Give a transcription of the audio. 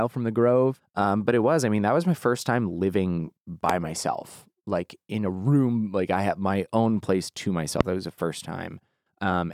from the Grove. Um, but it was. I mean, that was my first time living by myself, like in a room. Like I had my own place to myself. That was the first time. Um,